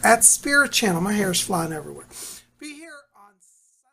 at Spirit Channel. My hair is flying everywhere. Be here on Sunday,